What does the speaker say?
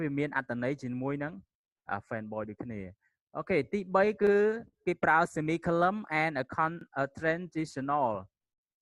វាមានអត្តន័យជាមួយនឹង fan boy ដូចគ្នាអូខេទី3គឺគេប្រើ semicolon and a, con, a transitional